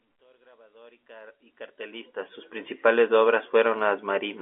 Pintor, grabador y cartelista, sus principales obras fueron las marinas.